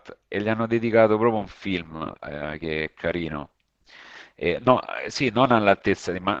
e gli hanno dedicato proprio un film eh, che è carino. E, no, eh, sì, non all'altezza di Ma-